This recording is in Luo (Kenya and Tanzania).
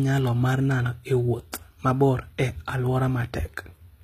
nyalo mar nano e wuoth mabor e alwora matek.